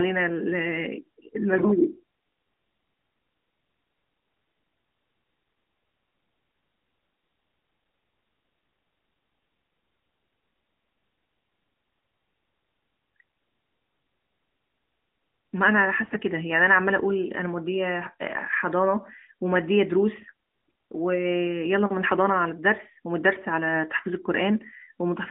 علينا ال- المجهود ما انا حاسه كده يعني انا عماله اقول انا موديه آه، حضانه وماديه دروس ويلا من الحضانة على الدرس ومن الدرس على تحفيظ القرآن ومن تحفيظ